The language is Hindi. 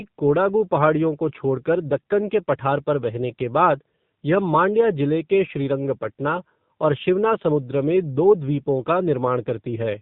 कोडागु पहाड़ियों को छोड़कर दक्कन के पठार पर बहने के बाद, यह मांड्या जिले के श्रीरंगपटना और शिवनासमुद्र में दो द्वीपों का निर्माण करती है।